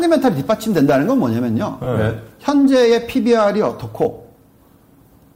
펀더멘탈이 뒷받침된다는 건 뭐냐면요. 네. 네. 현재의 PBR이 어떻고